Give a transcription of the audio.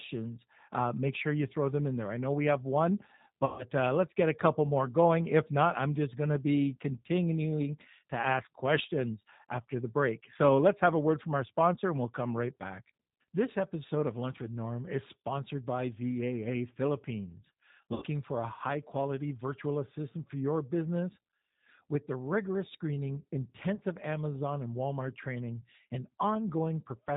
questions uh, make sure you throw them in there i know we have one but uh, let's get a couple more going. If not, I'm just going to be continuing to ask questions after the break. So let's have a word from our sponsor and we'll come right back. This episode of Lunch with Norm is sponsored by VAA Philippines. Looking for a high quality virtual assistant for your business? With the rigorous screening, intensive Amazon and Walmart training, and ongoing professional